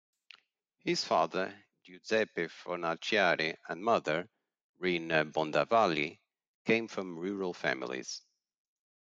His father, Giuseppe Fornaciari, and mother, Rina Bondavalli, came from rural families.